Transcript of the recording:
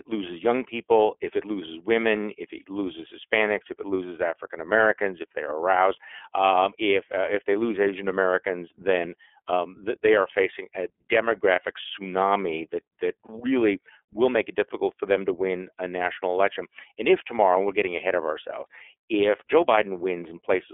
loses young people, if it loses women, if it loses Hispanics, if it loses African Americans, if they are aroused, um, if uh, if they lose Asian Americans, then um, that they are facing a demographic tsunami that that really will make it difficult for them to win a national election. And if tomorrow, we're getting ahead of ourselves, if Joe Biden wins in places